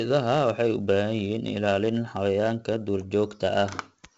Idaha waxay u baahan yihiin ilaalin xayawaanka duurjoogta ah.